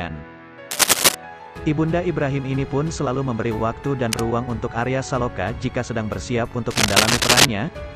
Anne. Ibunda Ibrahim ini pun selalu memberi waktu dan ruang untuk Arya Saloka jika sedang bersiap untuk mendalami perannya,